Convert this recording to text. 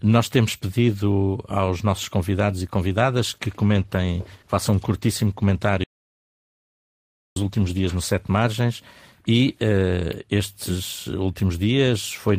nós temos pedido aos nossos convidados e convidadas que comentem, façam um curtíssimo comentário últimos dias no Sete Margens e uh, estes últimos dias foi